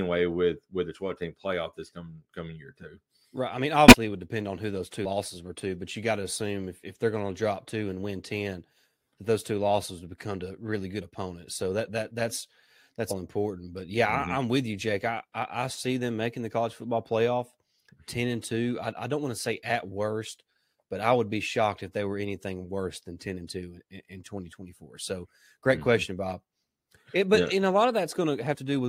anyway with with the twelve team playoff this coming coming year too. Right. I mean, obviously, it would depend on who those two losses were to, but you got to assume if, if they're going to drop two and win ten, that those two losses would become to really good opponents. So that that that's that's all important. But yeah, mm-hmm. I, am with you, Jake. I, I, I see them making the college football playoff ten and two. I, I don't want to say at worst, but I would be shocked if they were anything worse than ten and two in, in 2024. So great mm-hmm. question, Bob. It, but yeah. and a lot of that's going to have to do with